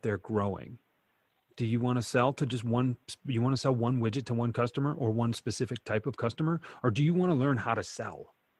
there growing? do you want to sell to just one you want to sell one widget to one customer or one specific type of customer or do you want to learn how to sell